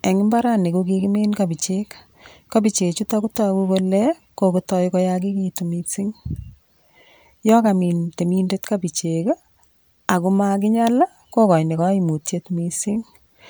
Eng' mbarani kokikimin kobichek kobichechuto kotoku kole kokotoi koyakikitu mising' yo kaimin temindet kabichek ako makial kokoini kaimutyet mising'